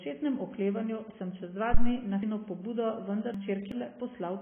začetnem oklevanju sem čez dva dni na hčerkino pobudo vendarle poslal